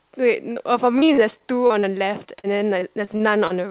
no wait no uh for me there's two on the left and then like there's none on the